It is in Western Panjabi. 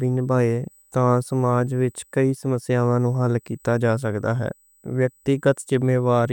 نبھائے۔ تاں سماج وچ کئی سمسیاواں نوں حل کیتا جا سکدا ہے۔ ذمہ واری